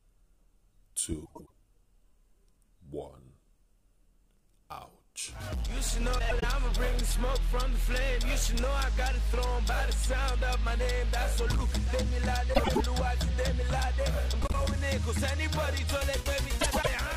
two, one. Ouch. You should know that I'ma bring smoke from the flame. You should know I got it thrown by the sound of my name. That's Olu Demilade, Oluwati I'm going in, cause anybody told